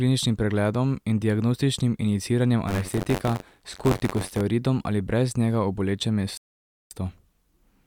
kliničnim pregledom in diagnostičnim injiciranjem anestetika s kortikosteroidom ali brez njega v boleče mesto.